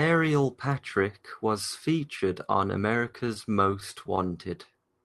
Ariel Patrick was featured on America's Most Wanted.